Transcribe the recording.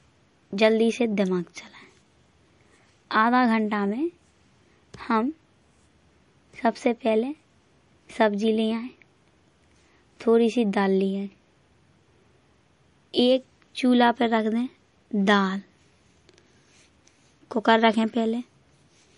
जल्दी से दिमाग चलाए। आधा घंटा में हम सबसे पहिले सब्जी ले आए हैं थोड़ी सी दाल ले आए। एक चूल्हा पे रख दे हैं दाल। कुकर रखे पहिले